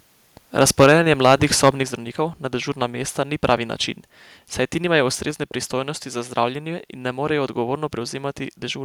Razporejanje mladih sobnih zdravnikov na dežurna mesta ni pravi način, saj ti nimajo ustrezne pristojnosti za zdravljenje in ne morejo odgovorno prevzemati dežurne